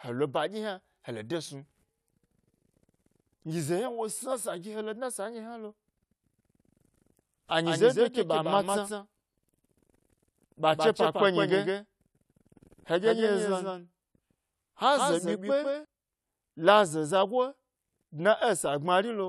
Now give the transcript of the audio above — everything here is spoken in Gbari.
helo ba ɗye hna helo de snu, nyize hna wo sna sna gi ke dna sa hnalo, anyizeri do ke ɓa matsna, ɓa chepa kpe nyi ge keɗye nyi he znan, ha ze ɓyi kpe la ze zagoe dna esa gmarilo,